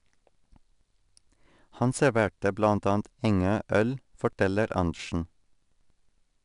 Han serverte blant annet Engø- øl, forteller Andersen.